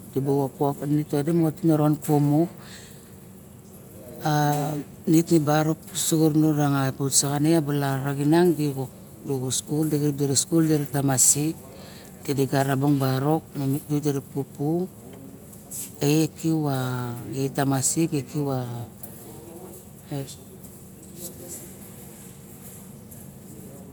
dubu a todi moxo tiniron ra kumu a nik ni barok uso rana xa bu saxana bula raxin nang dubu skul dira skul tara tamasik tide gara a bung barok dira pupu e kip a xi tamasik di kip a